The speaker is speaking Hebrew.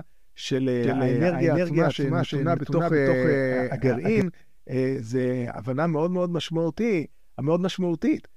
של האנרגיה העצומה שנתונה בתוך הגרעין, זה הבנה מאוד מאוד משמעותי, מאוד משמעותית.